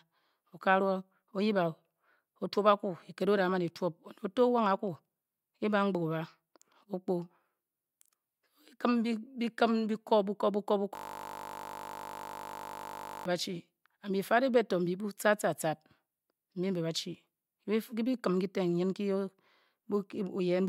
okakara oyep a-keped oya mani tube oned bekor bakor ba chi and be fa'ad be bae mbe tsat tad tad tad be fe le ga kem ketah mbe bota boyen